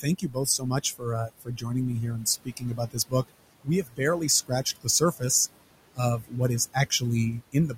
thank you both so much for uh, for joining me here and speaking about this book. We have barely scratched the surface of what is actually in the